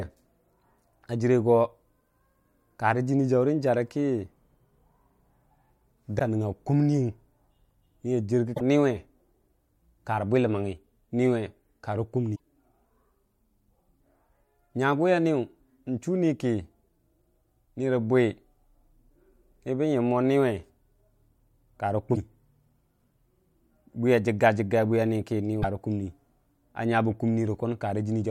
a jire go kare jəni jaurə yə jarə ka nəngnga kummiyu niya kərkə niwe karə bwiləm nəngngi niwe karə kumni nyaguwi ya niyʊ ni rə buu kə bən yəm mo nəwe karə bwiya jigga jigga kə kare kumni a jiyabə kumni rə kun karə jii